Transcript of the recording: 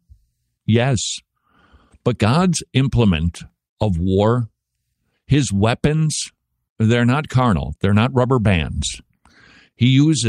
Yes. But God's implement of war, his weapons, they're not carnal, they're not rubber bands. He uses